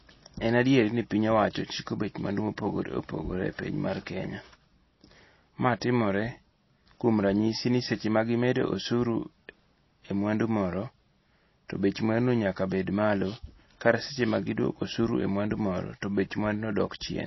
En adieri ni piny owacho chiko bech mwandu ma opogore opogore e piny mar Kenya, ma timore kuom ranyisi ni seche ma gimedo osuru e mwandu moro to bech mwanduno nyaka bed malo kata seche ma gidwoko osuru e mwandu moro to bech mwanduno dok chien,